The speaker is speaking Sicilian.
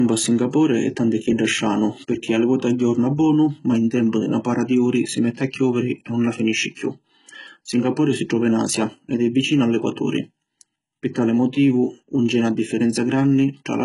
a Singapore è tanticchiedda stranu pirchì a li voti agghiorna bonu ma in tempu di na para di uri si metti a chioviri e ‘un la finisci chiù. Singapore si trova in Asia ed è vicinu l’equaturi pi tali motivu 'un c’è na differenza granni tra la